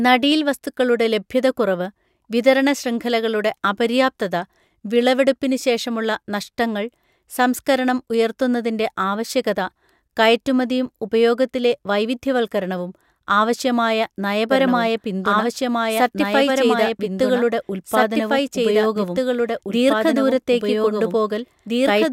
നടീൽ വസ്തുക്കളുടെ ലഭ്യതക്കുറവ്, വിതരണശൃംഖലകളുടെ അപര്യാപ്ത, വിളവെടുപ്പിന് ശേഷമുള്ള നഷ്ടങ്ങൾ, സംസ്ക്കരണം ഉയർത്തുന്നതിൻ്റെ ആവശ്യകത, കയറ്റുമതിയും ഉപയോഗത്തിലെ വൈവിദ്ധ്യ വൽക്കരണവും, ആവശ്യമായ നയപരമായ പിന്തുണ, സർട്ടിഫൈ ചെയ്തവിത്തുകളുടെ ഉല്പ്പാദനവും ഉപയോഗവും, ദീര്ഘദൂരത്തേയ്ക്ക് കൊണ്ടുപോകൽ,